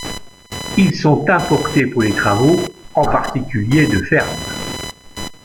Ils sont importés pour les travaux, en particulier de ferme.